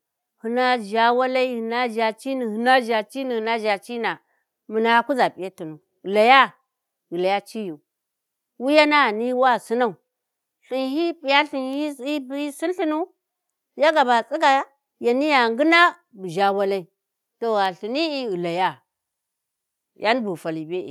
hyina ʒha walai hyina ʒha cini hyina ʒha cini, hyina ʒha ci na, muna kuza p'iyatunu ghi Laya, ghi Laya ciyu, wuyana ghani wa simau, lthin hyi p'iya lthinu, ya ga ba tsiga yaniyya ngina bu ʒha walai, to gha lthini'i ghi laya yani bu ghi fali be’e.